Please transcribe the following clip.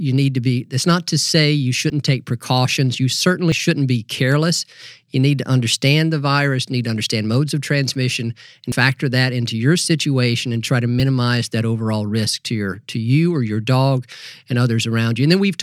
you need to be. That's not to say you shouldn't take precautions. You certainly shouldn't be careless. You need to understand the virus, need to understand modes of transmission, and factor that into your situation and try to minimize that overall risk to your to you or your dog and others around you. And then we've